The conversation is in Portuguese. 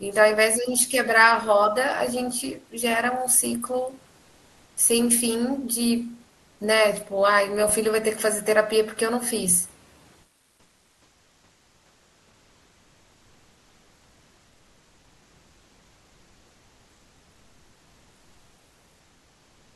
Então, ao invés de a gente quebrar a roda, a gente gera um ciclo sem fim de, né, tipo, ai, meu filho vai ter que fazer terapia porque eu não fiz.